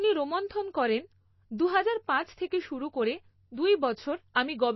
রোমন্থন করেন, দুহাজার পাঁচ থেকে শুরু করে দুই বছর আমি